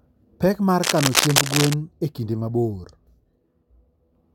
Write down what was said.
Pek mar kano chiemb gwen e kinde mabor